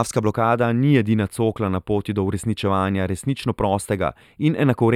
blokada ni edina cokla na poti do uresničevanja resnično prostega in